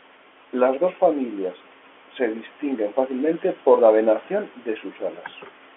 Las dos familias se distinguen fácilmente por la venación de sus alas.